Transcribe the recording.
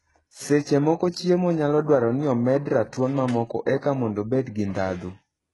Seche moko chiemo nyalo dwaro ni omed ratuon mamoko eka mondo obed gi ndhadhu.